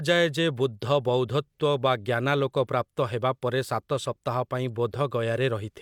ଯେ ବୁଦ୍ଧ ବୌଦ୍ଧତ୍ଵ ବା ଜ୍ଞାନାଲୋକ ପ୍ରାପ୍ତ ହେବାପରେ ସାତ ସପ୍ତାହ ପାଇଁ ବୋଧଗୟାରେ ରହିଥିଲେ